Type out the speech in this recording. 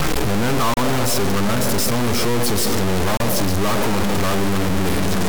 Na nedavnem se je dvanajst osnovnošolcev s spremljevalci z vlakom odpravilo na Bled.